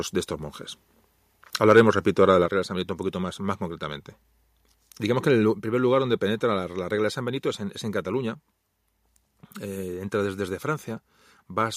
de estos monjes. Hablaremos, repito, ahora de la regla de San Benito un poquito más, más concretamente. Digamos que el primer lugar donde penetra la, regla de San Benito es en, Cataluña. Eh, entra desde, Francia, va